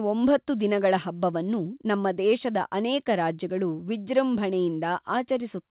ಒಂಭತ್ತು ದಿನಗಳ ಹಬ್ಬವನ್ನು ನಮ್ಮ ದೇಶದ ಅನೇಕ ರಾಜ್ಯಗಳು ವಿಜೃಂಭಣೆಯಿಂದ ಆಚರಿಸುತ್ತವೆ.